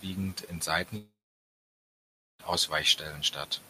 überwiegend in Seitenlage Ausweichstellen statt.